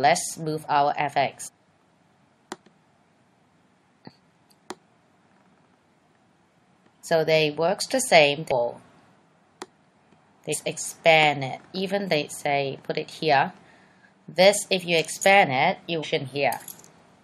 let's move our fx. So they works the same, equal. They just expand it. Even they say, put it here. This, if you expand it, you equation here.